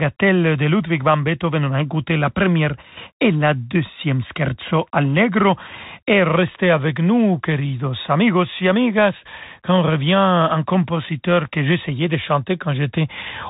bagatelle de Ludwig van Beethoven. On a écouté la première et la deuxième scherzo allegro. Et restez avec nous, queridos amigos y amigas, quand revient un compositeur que j'essayais de chanter quand j'étais